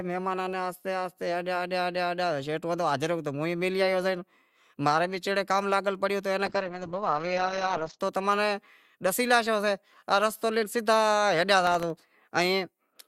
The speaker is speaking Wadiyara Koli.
مہماناں ناں آہستے آہستے آہستے ہلیا شیٹو ہتو حاجرو تو موں ئی لایو شے ماں رے بھی چیڑے کام لاگل پڑیو سے تو بھائی رستو تو تماں نیں ڈسی لاتو شے ای رستو ڈے سدہا ہلیا زاشو ائیں